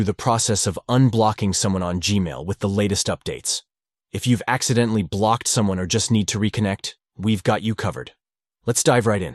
the process of unblocking someone on Gmail with the latest updates. If you've accidentally blocked someone or just need to reconnect, we've got you covered. Let's dive right in.